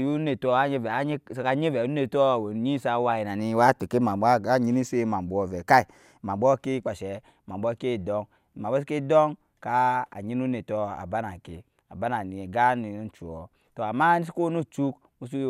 yu oniytɔ anyi vɛ saka nyi vɛɛ onitɔɔ awe onyi sa waye nani wa teke a nyina ensok emambwos vɛ kai emambwo ke ekpa ensheɛ emambwos ke dɔɲ amambwos seke doŋ kaa nyina onits aba aba na ni a gan ayet encuɔ tɔ amma suku owe nu juk